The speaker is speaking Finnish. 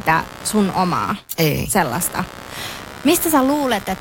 sun omaa ei. sellaista. Mistä sä luulet, että